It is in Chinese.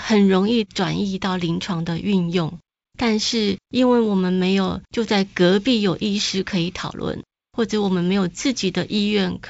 很容易转移到临床的运用。但是，因为我们没有就在隔壁有医师可以讨论，或者我们没有自己的医院可